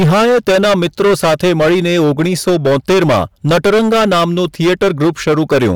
સિંહાએ તેના મિત્રો સાથે મળીને ઓગણીસસો બોત્તેરમાં 'નટરંગા' નામનું થિયેટર ગ્રુપ શરૂ કર્યું.